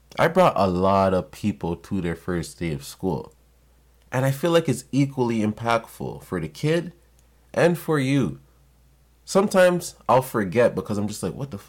I brought a lot of people to their first day of school. And I feel like it's equally impactful for the kid and for you. Sometimes I'll forget because I'm just like, what the